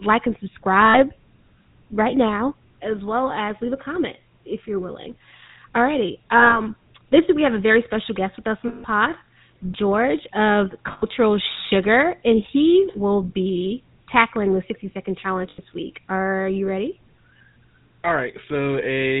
like and subscribe right now, as well as leave a comment if you're willing. Alrighty. Um, this week we have a very special guest with us on pod, George of Cultural Sugar, and he will be tackling the 60 second challenge this week. Are you ready? All right. So a